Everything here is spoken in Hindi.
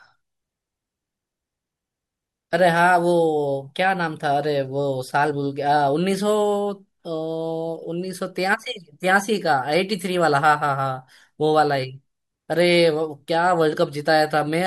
अरे हाँ वो क्या नाम था अरे वो साल भूल गया उन्नीस सौ उन्नीस सौ तिरासी तिरासी का एटी थ्री वाला हाँ हाँ हाँ वो वाला ही अरे वो क्या वर्ल्ड कप जिताया था मैं